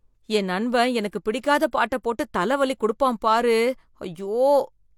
என் நண்பன் எனக்கு பிடிக்காத பாட்ட போட்டு தல வலி குடுப்பான் பாரு, அய்யோ.